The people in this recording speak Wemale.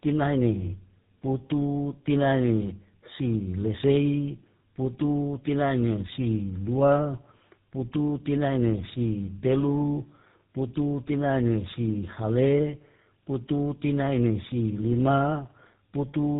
tinaene, putu tinaene si lesei, putu tinaene si lua, putu tinaene si telu, putu tinaene si hale, putu tinaene si lima, putu